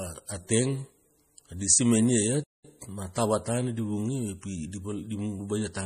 a teng, di simen ia iat ma a tava tana di vung ia, io pi di val, di vung vaba ia